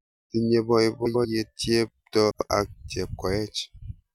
Tinye poipoiyet Cheptoo ak Chepkoech